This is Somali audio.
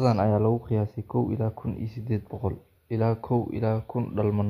ayaa lagu qiyaasay kow ila kuun iyo sided boqol ilaa kow ila kun dhalmo